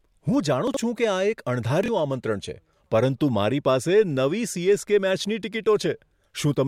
હું જાણું છું કે આ એક અણધાર્યું આમંત્રણ છે, પરંતુ મારી પાસે નવી સી.એસ.કે. મેચની ટિકિટો છે. શું તમે